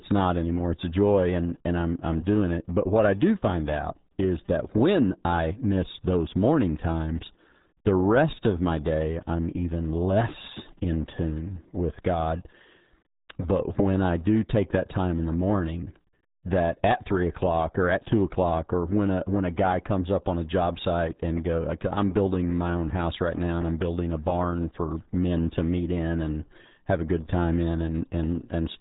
it's not anymore. It's a joy, and and I'm I'm doing it. But what I do find out is that when I miss those morning times the rest of my day, I'm even less in tune with God. But when I do take that time in the morning, that at three o'clock or at two o'clock or when a when a guy comes up on a job site and go, I'm building my own house right now and I'm building a barn for men to meet in and have a good time in and and and